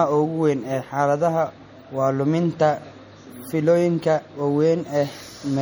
ugu weyn ee xaaladahan waa luminta fiilooyinka waaweyn ee